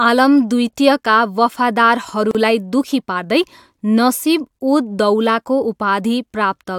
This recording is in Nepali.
आलम द्वितीयका वफादारहरूलाई दुखी पार्दै नसिब उद दौलाको उपाधि प्राप्त